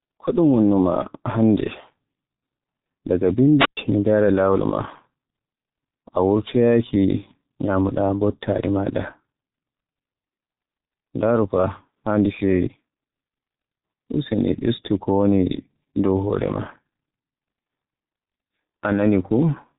Ko ɗun wanni ma hannde, daga bimbi mi ndaara laawol maa, a wurtoyaaki nyamunda mbottari maaɗa, ndaaru fa haa ndu fewi. Use ni ɗustu ko woni dow hore maa. A nani ko!.